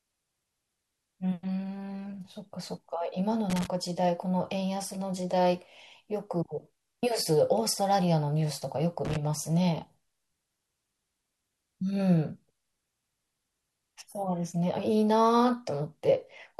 うーん、そっかそっか。今のなんか時代、この円安の時代、よくニュース、オーストラリアのニュースとかよく見ますね。うん。そうですね。あいいなーって思って、